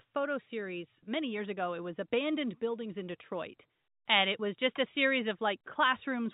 photo series many years ago. It was Abandoned Buildings in Detroit. And it was just a series of like classrooms